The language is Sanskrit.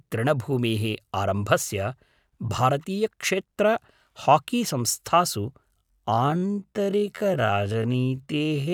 कृत्रिमतृणभूमेः आरम्भस्य, भारतीयक्षेत्रहाकीसंस्थासु आन्तरिकराजनीतेः